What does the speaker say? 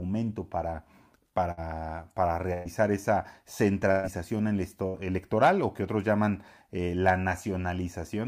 argumento para, para, realizar esa centralización electoral o que otros llaman eh, la nacionalización